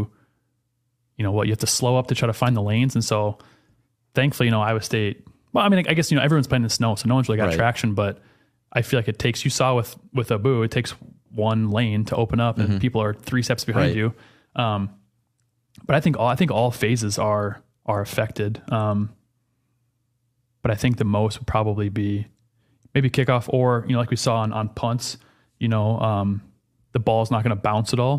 you know what, you have to slow up to try to find the lanes. And so thankfully, you know, Iowa state, well, I mean, I guess, you know, everyone's playing in snow, so no one's really got right. traction, but I feel like it takes, you saw with, with Abu, it takes one lane to open up and mm-hmm. people are three steps behind right. you. Um, but I think all, I think all phases are, are affected. Um, but I think the most would probably be maybe kickoff or you know like we saw on, on punts, you know, um, the ball's not going to bounce at all.